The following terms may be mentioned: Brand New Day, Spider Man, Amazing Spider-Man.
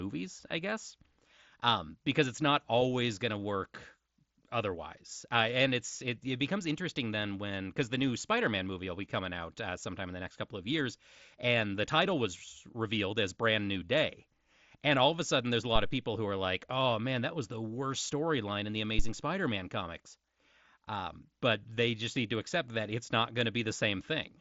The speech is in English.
movies, I guess. Um, because it's not always going to work otherwise. Uh, and it's it, it becomes interesting then when because the new Spider-Man movie will be coming out uh, sometime in the next couple of years, and the title was revealed as Brand New Day. And all of a sudden, there's a lot of people who are like, "Oh man, that was the worst storyline in the Amazing Spider-Man comics." Um, but they just need to accept that it's not going to be the same thing.